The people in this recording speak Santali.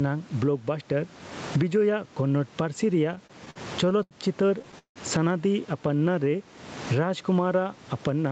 ᱨᱮᱱᱟᱜ ᱵᱞᱚᱠᱵᱟᱥᱴᱟᱨ, ᱵᱤᱡᱚᱭ ᱟᱜ ᱠᱚᱱᱱᱚᱲ ᱯᱟᱹᱨᱥᱤ ᱨᱮᱭᱟᱜ ᱪᱚᱞᱚᱛᱪᱤᱛᱟᱹᱨ ᱥᱟᱱᱟᱫᱤ ᱟᱯᱯᱟᱱᱱᱟ ᱨᱮ ᱨᱟᱡᱽᱠᱩᱢᱟᱨ ᱟᱜ ᱟᱯᱯᱟᱱᱱᱟ